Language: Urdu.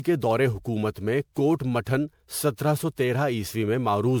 کے دورِحکومت میں کوٹ مٹھن سترہ سو تیرہ ء میں معروض